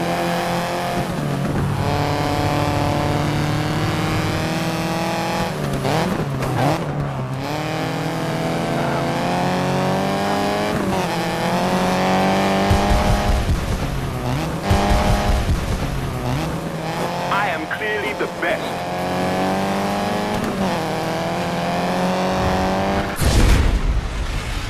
the best.